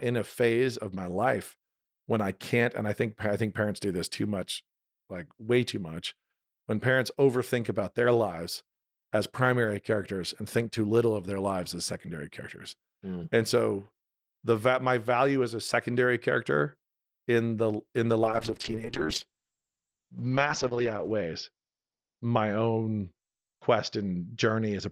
in a phase of my life when I can't, and I think I think parents do this too much, like way too much. When parents overthink about their lives as primary characters and think too little of their lives as secondary characters, mm. and so the va- my value as a secondary character in the in the lives of teenagers massively outweighs my own quest and journey as a